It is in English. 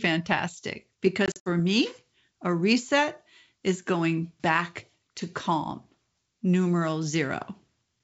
fantastic because for me, a reset is going back to calm, numeral zero.